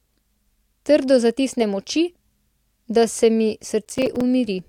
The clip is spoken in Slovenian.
Trdno zatisnem oči, da se mi srce umiri.